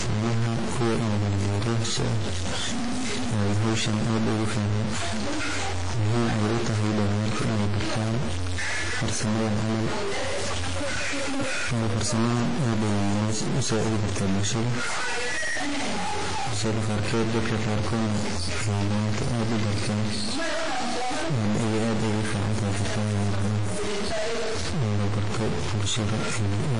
Caanaha kuwa injineryasha ah ya howshan aad ogu fican muhiim aya utahay dhalin yarta inay bartaan farsamadan camal, wayo farsamadan aad ayay usaacidi karta bulshada, sida qarked, dadka qarkod na ay manta aad u barten, aad ayay u ficantahay xirfadahan oo kale, ini la barto bulshada ayay